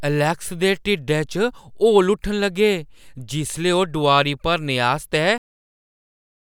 Alex दे ढिड्डै च हौल उट्ठन लगे जिसलै ओह् डोआरी भरने आस्तै